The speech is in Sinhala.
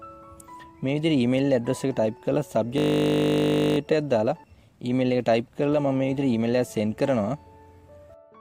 මේ විදිර ඊමේල් ඇඩ්‍රස් එක ටයිප් කළ සබ්ජෙට්යක් දාලා ඊමේල් එක ටයිප් කරලා මම විදිර ඊමේල්ලයක් සෙන්ඩ් කරනවා